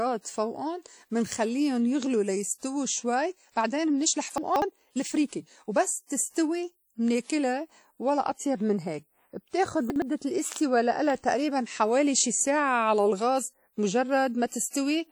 فوئُن منخلّيُن يغلو ليستو شوي بعدين منشلح فوئن الفريكة وبس تستوي منِاكلا ولا أطيب من هيك. بتاخد مدّة الإستوا لإلا تأريباً حوالي شي ساعة على الغاز مُجرّد ما تستوي